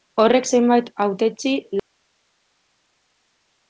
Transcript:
Horrek zenbait hautetsi erran